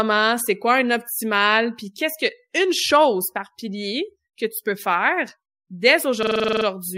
moment, c'est quoi un optimal, puis qu'est-ce que une chose par pilier que tu peux faire dès aujourd'hui